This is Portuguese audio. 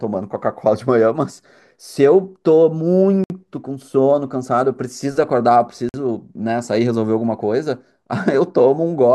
tomando Coca-Cola de manhã, mas se eu tô muito com sono, cansado, eu preciso acordar, eu preciso, né, sair resolver alguma coisa, aí eu tomo um gole,